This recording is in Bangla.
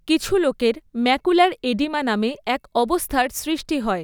কিছু লোকের ম্যাকুলার এডিমা নামে এক অবস্থার সৃষ্টি হয়।